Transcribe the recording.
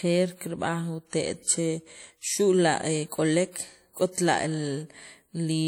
ajeer kirb'an witeet' che xula k'olek k'ot la liix